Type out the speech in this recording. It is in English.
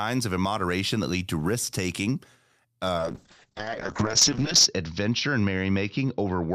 kinds of immoderation that lead to risk taking, uh, ag- aggressiveness, adventure, and merrymaking,